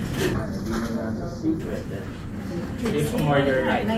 That's a secret then. Lift more your